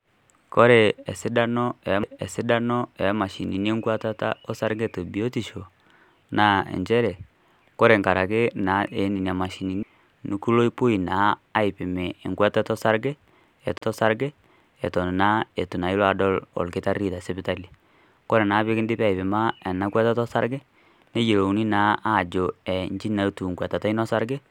Ore esidano emashinini enkuatata olsarge tebiotisho naa injere ore inkaraki nena mashinini nekipoi naa aipim enkuatata olsarge eton naa eitu ilo adol olkitari tesipitali. Ore pee kindipi aipima ena kuatata olsarge, neyiolouni naa aajo ee inji naa etiu enkuatata ino olsarge